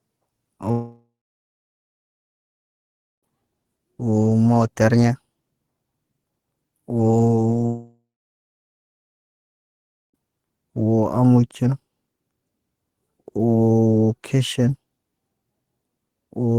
woo moter ɲa woo woo omocun woo keʃen woo